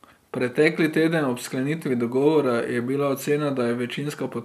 Preteki teden, ob sklenitvi dogovora, je bila ocena, da je večinska